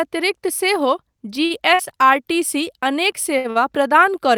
अतिरिक्त सेहो जीएसआरटीसी अनेक सेवा प्रदान